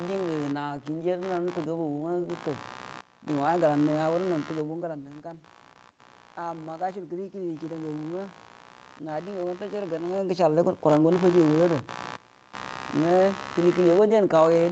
dingə na kiujado naru nufal gabogu nga gəkai dingə wanə gəlaungado naru nutal gabogu nga gəkai amina gashul kəli-kəlirə kida ngagu nga dingagua ndashodo gau nga kuraŋga nufaji gagurə yoda kəli-kəliaga diyau kowire